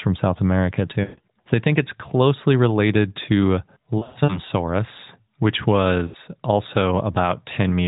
from South America too. They think it's closely related to Lessemsaurus, which was also about 10